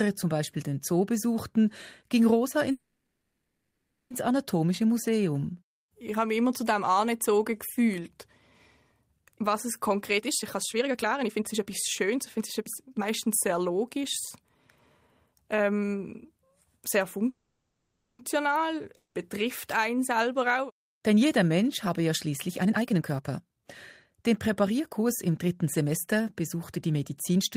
zum Beispiel den Zoo besuchten, ging Rosa ins Anatomische Museum. Ich habe mich immer zu dem angezogen gefühlt. Was es konkret ist, ich kann es schwierig erklären. Ich finde, es ist etwas Schönes, ich finde, es ist etwas meistens sehr Logisches, ähm, sehr funktional. betrifft einen selber auch. Denn jeder Mensch habe ja schließlich einen eigenen Körper. Den Präparierkurs im dritten Semester besuchte die Medizinstudentin